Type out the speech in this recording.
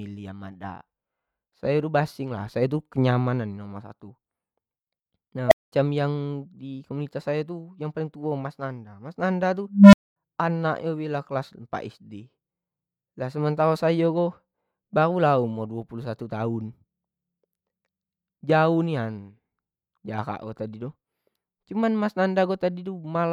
milih-milih amat dak, sayo basing lah, sayo yang penting kenyamanan no satu, nah amcam yang di komunitas yang paling tuo mas nanda, mas nanda tu anak nyo bae lah kelas empat sd, lah sementaro sayo baru lah umur duo puluh satu tahun, jauh nian jarak nyo tadi tu, cuma mas nanda tadi ko tu malah